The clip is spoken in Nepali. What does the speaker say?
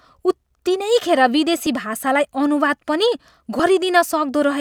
उत्तिनै खेर विदेशी भाषालाई अनुवाद पनि गरिदिन सक्दो रहेछ